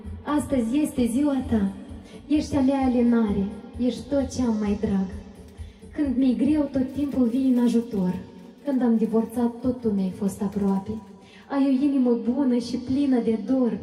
astăzi este ziua ta. Ești a mea alinare, ești tot ce am mai drag. Când mi-e greu, tot timpul vii în ajutor. Când am divorțat, tot tu mi-ai fost aproape. Ai o inimă bună și plină de dor